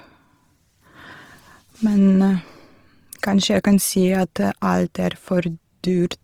Men kanskje jeg kan si at alt er for dyrt